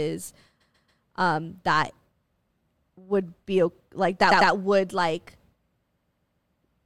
is um, that would be like that would like